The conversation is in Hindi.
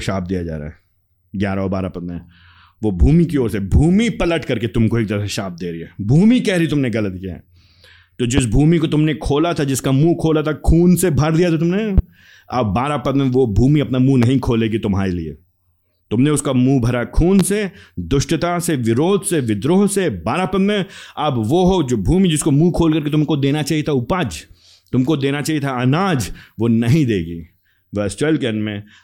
शाप दिया जा रहा है ग्यारह और बारह पद में वो भूमि की ओर से भूमि पलट करके तुमको एक तरह से शाप दे रही है भूमि कह रही तुमने गलत किया है तो जिस भूमि को तुमने खोला था जिसका मुंह खोला था खून से भर दिया था तुमने अब बारह पद में वो भूमि अपना मुंह नहीं खोलेगी तुम्हारे लिए तुमने उसका मुंह भरा खून से दुष्टता से विरोध से विद्रोह से बारापन में अब वो हो जो भूमि जिसको मुंह खोल करके तुमको देना चाहिए था उपाज तुमको देना चाहिए था अनाज वो नहीं देगी वह स्टल के अंत में